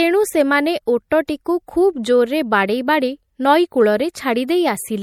ତେଣୁ ସେମାନେ ଓଟଟିକୁ ଖୁବ୍ ଜୋର୍‌ରେ ବାଡ଼େଇ ବାଡ଼େଇ, ନଈ କୂଳରେ ଛାଡ଼ିଦେଇ ଆସିଲେ